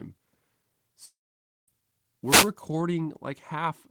we're recording like half